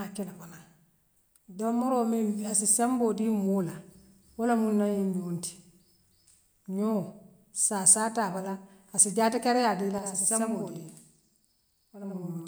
kele fanda domoroo miŋ assi semboo dii moola woolemu naňiŋ ňoo ti ňoo sassaa taa a bala assi jaatakariaa diila assi semboo diila woo lemu ňoo